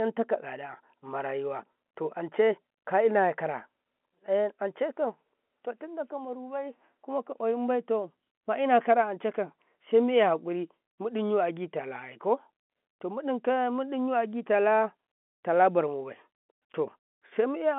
injaka shada to ancey kainakara a ancaikam to tinɗa kammerubai kumka ƙwayinbai ka maimukaka ance seeye haƙuri mudunyi agi tai abarnauwai to see